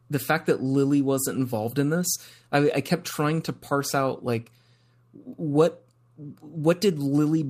the fact that Lily wasn't involved in this, I, I kept trying to parse out like what what did Lily